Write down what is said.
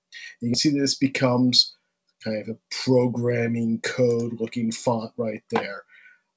You can see this becomes kind of a programming code looking font right there.